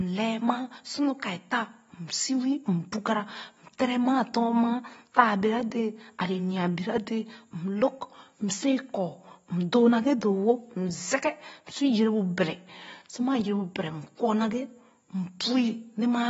lɛɛ maa sor lo ka a taah m si wii m bugara m tere maa a tòr maa taa bira dɛɛ ale nyia bira dɛ̄ɛ̄ m lōg m si ee kɔɔ m doo naghe doo wo m seghe sor yere bu bere sor maa yere bu bere m kwɔ naghe m bui le maa